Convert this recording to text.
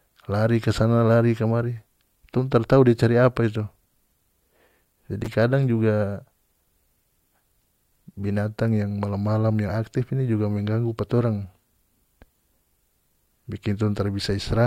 lari kasana lari kamari tong taratau dia cari apa itu jadi kadang juga binatang yang malam-malam yang aktif ini juga mengganggu pa torang bikin torang tara bisa istirahat